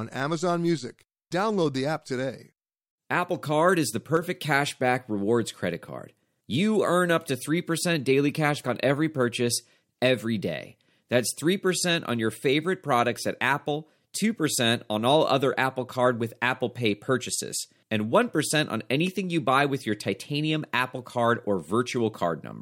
Amazon Music. Download the app today. Apple Card is the perfect cashback rewards credit card. You earn up to 3% daily cash on every purchase every day. That's 3% on your favorite products at Apple, 2% on all other Apple Card with Apple Pay purchases, and 1% on anything you buy with your titanium Apple Card or virtual card number.